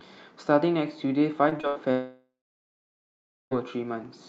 starting next Tuesday five job fairs or three months